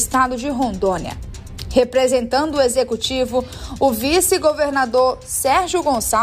Estado de Rondônia. Representando o executivo, o vice-governador Sérgio Gonçalves